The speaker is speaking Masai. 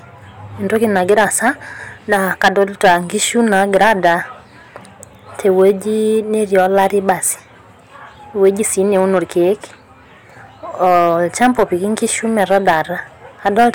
ai.entoki nagira aasa. naa kadolita nkishu naagira adaa, te wueji netii olari basi. ewueji sii neuni irkeek. olchampa opiki nkishu metadaata. adolta